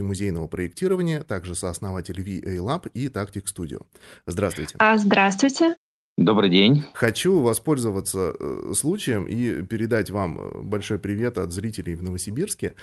музейного проектирования, также сооснователь VA Lab и Tactic Studio. Здравствуйте. А, здравствуйте. Добрый день. Хочу воспользоваться э, случаем и передать вам э, большой привет от зрителей в Новосибирске,